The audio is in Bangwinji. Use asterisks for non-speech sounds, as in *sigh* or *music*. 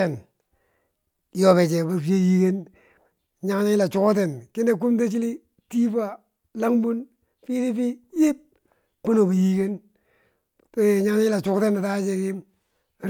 yo be che, kwi bo yiken nyanchang yila chuku ten, la kumtachili tifa, lanbun fi na fi yib kwenu bo yiken nyanchang yila chukten na taare che e *unintelligible*